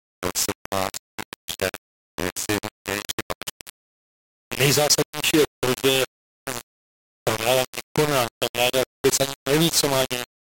se tváří, že jaksi je ještě papeštější než papež? Nejzásadnější je to, že ta vláda nekoná, ta vláda vůbec ani neví, co má dělat.